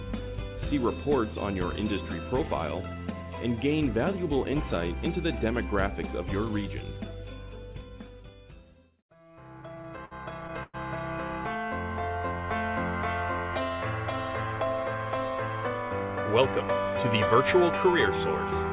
see reports on your industry profile, and gain valuable insight into the demographics of your region. Welcome to the Virtual Career Source,